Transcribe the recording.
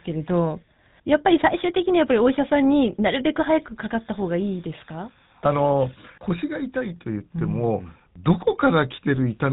けれどやっぱり最終的にやっぱりお医者さんになるべく早くかかった方がいいですかあの腰が痛いと言っても、うんどこから来てる痛